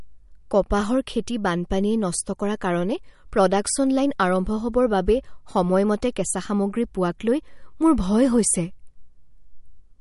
কপাহৰ খেতি বানপানীয়ে নষ্ট কৰা কাৰণে প্ৰডাকচন লাইন আৰম্ভ হ'বৰ বাবে সময়মতে কেঁচা সামগ্ৰী পোৱাক লৈ মোৰ ভয় হৈছে।